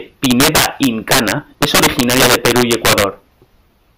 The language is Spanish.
"Pineda incana", es originaria de Perú y Ecuador.